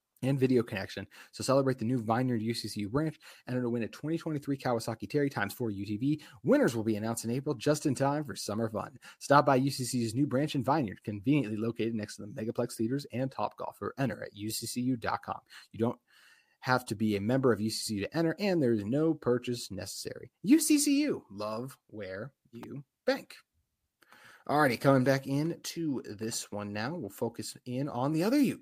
and video connection. So celebrate the new Vineyard UCCU branch and it'll win a 2023 Kawasaki Terry times 4 UTV. Winners will be announced in April just in time for summer fun. Stop by UCCU's new branch in Vineyard, conveniently located next to the Megaplex Theaters and Top Golf or enter at uccu.com. You don't have to be a member of UCCU to enter, and there is no purchase necessary. UCCU, love where you bank. Alrighty, coming back in to this one now. We'll focus in on the other Utes